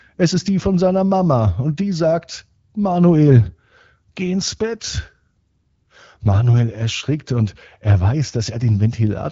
Es ist die von seiner Mama, und die sagt Manuel, geh ins Bett. Manuel erschrickt und er weiß, dass er den Ventilator